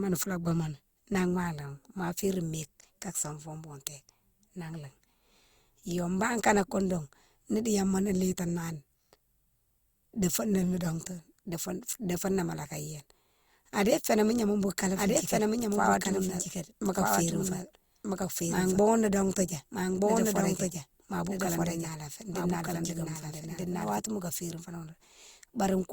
adimone foula boumoni, nangmalé, ma férine mike ka sanfo boumtéke nang léghi. Yo banne kanak goudoung nadi gnama nou litalani di founé no dongtou, di founé mola ka yéne, adé fénan mo gnama boukalé fou djiké fo watiminé mo ka férine foni, ma boughoune no dongtou dja nodi fododia ma boukalé di nala fé, di nala fou djikama fé di nala fé, ni watima moka férine foni, bari